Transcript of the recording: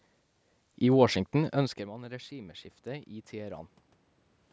I Washington ønsker man regimeskifte i Teheran.